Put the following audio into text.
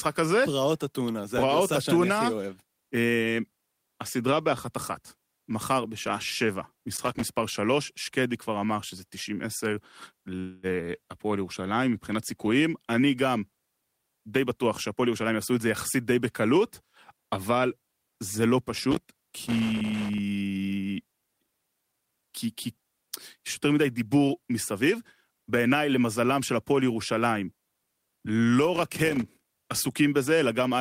הזה. פרעות אתונה, זה הגרסה שאני הכי אוהב. הסדרה באחת-אחת, מחר בשעה שבע, משחק מספר שלוש, שקדי כבר אמר שזה תשעים עשר להפועל ירושלים מבחינת סיכויים. אני גם די בטוח שהפועל ירושלים יעשו את זה יחסית די בקלות, אבל זה לא פשוט, כי... כי, כי יש יותר מדי דיבור מסביב. בעיניי, למזלם של הפועל ירושלים, לא רק הם עסוקים בזה, אלא גם